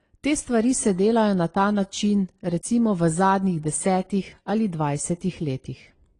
Te stvari se delajo na ta način recimo v zadnjih desetih ali dvajsetih letih.